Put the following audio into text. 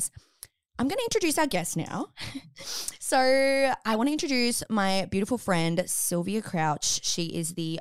I'm going to introduce our guest now. so, I want to introduce my beautiful friend, Sylvia Crouch. She is the